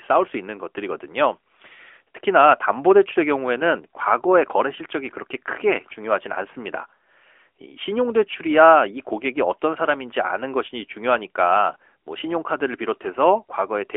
싸울 수 있는 것들이거든요. 특히나 담보대출의 경우에는 과거의 거래 실적이 그렇게 크게 중요하진 않습니다. 신용대출이야 이 고객이 어떤 사람인지 아는 것이 중요하니까 뭐 신용카드를 비롯해서 과거의